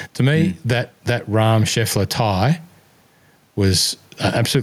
To me, mm. that that Rahm Scheffler tie was absolute